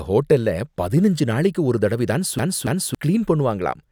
ஹோட்டல்ல பதினஞ்சு நாளைக்கு ஒரு தடவைதான் கிளீன் பண்ணுவாங்களாம்,